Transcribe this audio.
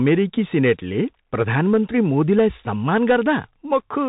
अमेरिकी सिनेटले प्रधानमन्त्री मोदीलाई सम्मान गर्दा म